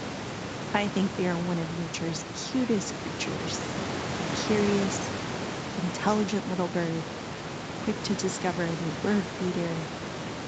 I think they are one of nature's cutest creatures, a curious, intelligent little bird, quick to discover a new bird feeder,